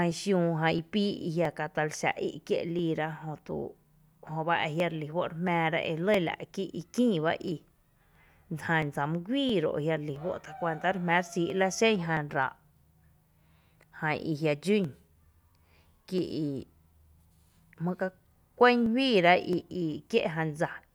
jan xiüü jan i píí’ i ajia’ Kata li xá í’ kié’ lííra jötu jöba e jia’ relí juó’ re jmⱥⱥra e lɇ la’ kí i kïï bá í, jan dsa mý guíi ro’ jiareí juó’ tacuanta re jmⱥⱥ’ rexíi’ra la xen jan ráá’ jan i jia’ dxun kí i jmý ka kuýn juiira i i kiera dsa